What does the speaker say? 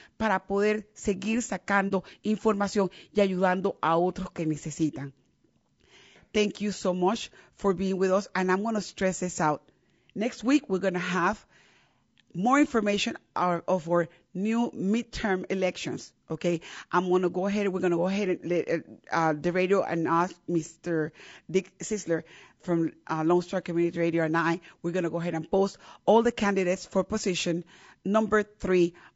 para poder seguir sacando información y ayudando a otros que necesitan. Thank you so much for being with us and I'm going to stress this out. Next week, we're going to have more information of our new midterm elections. Okay, I'm gonna go ahead. We're gonna go ahead and let uh, uh the radio and ask Mr. Dick Sisler from uh, Lone Star Community Radio and I, we're gonna go ahead and post all the candidates for position number three